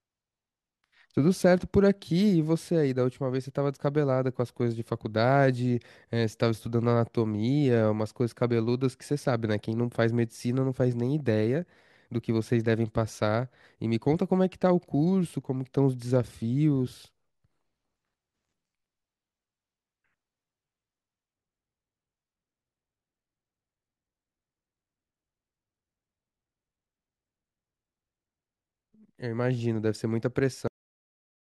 Tudo certo por aqui. E você aí? Da última vez você estava descabelada com as coisas de faculdade, eh, você estava estudando anatomia, umas coisas cabeludas que você sabe, né? Quem não faz medicina não faz nem ideia do que vocês devem passar. E me conta como é que tá o curso, como que estão os desafios. Eu imagino, deve ser muita pressão,